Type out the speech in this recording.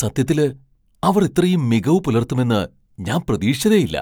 സത്യത്തില് അവർ ഇത്രയും മികവ് പുലർത്തുമെന്ന് ഞാൻ പ്രതീക്ഷിച്ചതേയില്ല.